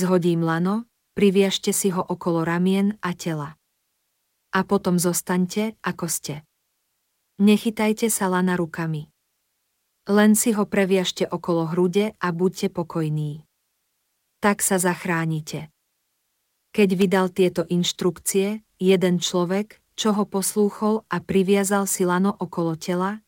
zhodím lano, priviažte si ho okolo ramien a tela. A potom zostaňte, ako ste. Nechytajte sa lana rukami. Len si ho previažte okolo hrude a buďte pokojní. Tak sa zachránite. Keď vydal tieto inštrukcie, jeden človek, čo ho poslúchol a priviazal si lano okolo tela,